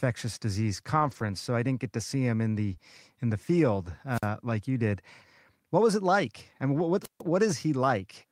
infectious disease conference, so I didn't get to see him in the in the field uh, like you did. What was it like? I mean, what what is he like?